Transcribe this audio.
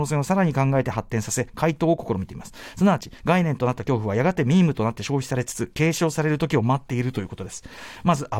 の路線をさらに考えて発展させ回答を試みていますすなわち概念となった恐怖はやがてミームとなって消費されつつ継承される時を待っているということですまずア